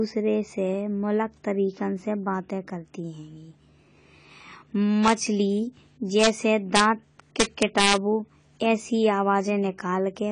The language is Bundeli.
दूसरे से मुलाक तरीकन से बातें करती हैंगी। मछली जैसे दांत कितकिताबो ऐसी आवाजें निकालके